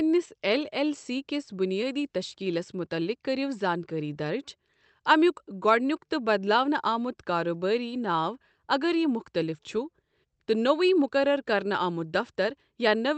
پنٛنس L L C كِس بُنیٲدی تشکیٖلس مُتعلِق کٔرِو زانٛکٲری درج، اَمیُک گۄڈنیُک تہٕ بدلاونہٕ آمُت کارٕبٲرۍ ناو اَگر یِہِ مختلف چُھ ، تہٕ نوٚوُے مقرر کرنہٕ آمُت دفتَر، یا